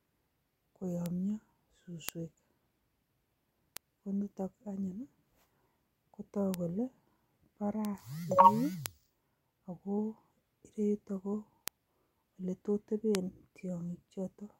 koyomyoo suswek. En ireyu kora kotoguu kole baraa tirii, ako ireyu ko oletostebeen tiongiik chotok